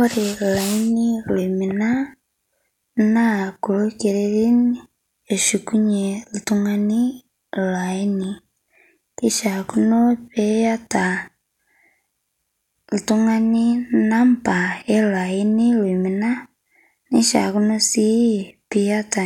Koree olaini laimina na torkererin eshukunj oltungani iloaini kishaakino peiata oltungani namba ilo aini oimina nishaakino si piata